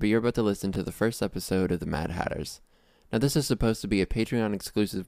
but you're about to listen to the first episode of The Mad Hatters. Now, this is supposed to be a Patreon exclusive